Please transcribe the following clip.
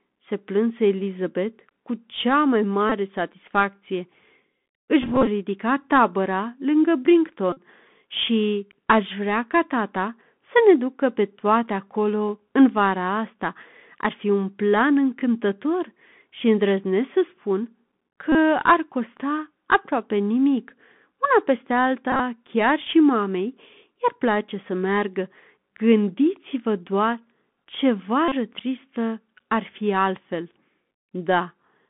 se plânse Elizabeth cu cea mai mare satisfacție. Își vor ridica tabăra lângă Brinkton și aș vrea ca tata să ne ducă pe toate acolo în vara asta. Ar fi un plan încântător și îndrăznesc să spun că ar costa aproape nimic. Una peste alta, chiar și mamei, iar place să meargă. Gândiți-vă doar ce vară tristă ar fi altfel. Da,